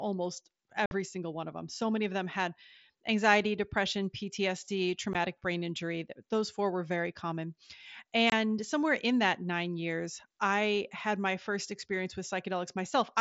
almost every single one of them so many of them had anxiety depression ptsd traumatic brain injury those four were very common and somewhere in that nine years i had my first experience with psychedelics myself